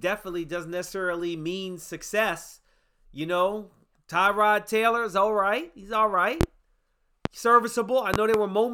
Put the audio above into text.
definitely doesn't necessarily mean success. You know, Tyrod Taylor's all right. He's all right. Serviceable. I know there were moments